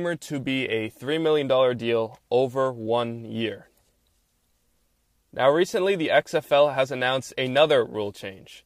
rumored to be a $3 million deal over one year. Now, recently, the XFL has announced another rule change